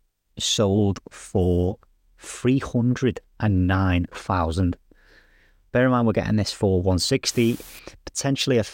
sold for 309,000. Bear in mind, we're getting this for 160, potentially a